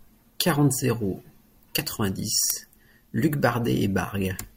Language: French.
quarante, zéro quatre-vingt-dix Lucbardez-et-Bargues